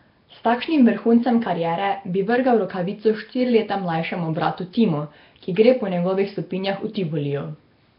S takšnim vrhuncem kariere bi vrgel rokavico štiri leta mlajšemu bratu Timu, ki gre po njegovih stopinjah v Tivoliju.